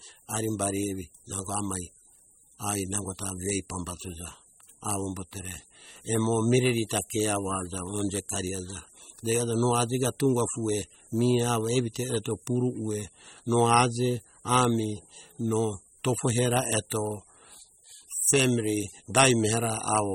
arimbari evi nango amai ai nangota ve pambatuja awombotore emo mireri ta ke awo aja onje kariaja. Aja no ajeka tunga ufue awo evito ereto pure ueh, no aje ami no tofo hera eto no orope dai mera awo